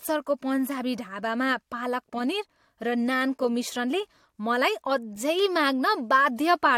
अमृतसरको पन्जाबी ढाबामा पालक पनीर र नानको मिश्रणले मलाई अझै माग्न बाध्य